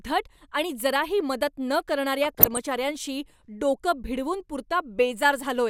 उद्धट आणि जराही मदत न करणाऱ्या कर्मचाऱ्यांशी डोकं भिडवून पुरता बेजार झालोय.